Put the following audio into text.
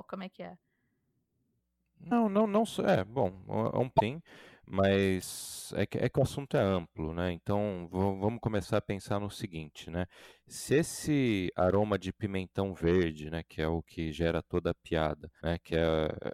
como é que é? Não, não, não. É, bom, é um sim, mas é que, é que o assunto é amplo, né? Então vamos começar a pensar no seguinte, né? Se esse aroma de pimentão verde, né, que é o que gera toda a piada, né, que é,